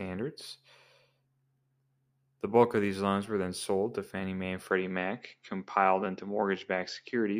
standards, the bulk of these loans were then sold to Fannie Mae and Freddie Mac, compiled into mortgage backed securities,